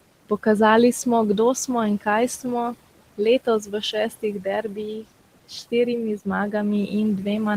Pokazali smo, kdo smo in kaj smo, letos v šestih derbijih s štirimi zmagami in dvema